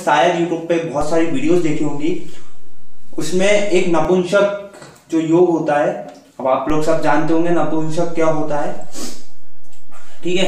शायद यूट्यूब पे बहुत सारी वीडियोस देखी होंगी उसमें एक नपुंसक जो योग होता है अब आप लोग सब जानते होंगे नपुंसक क्या होता है ठीक है